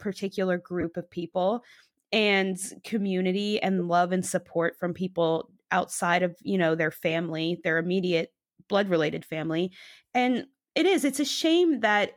particular group of people and community and love and support from people outside of you know their family their immediate blood related family and it is it's a shame that